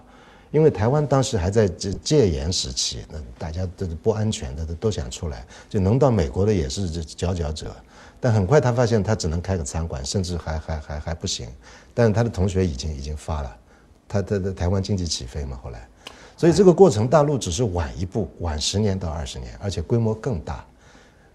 因为台湾当时还在戒戒严时期，那大家都是不安全的，都都想出来，就能到美国的也是佼佼者。但很快他发现他只能开个餐馆，甚至还还还还不行。但是他的同学已经已经发了，他他的台湾经济起飞嘛，后来。所以这个过程，大陆只是晚一步，晚十年到二十年，而且规模更大。